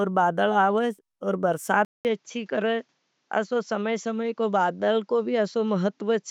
बादल आवेज, बर्शात भी अच्छी करेज। असो समय-समय को बादल को भी असो महत्वच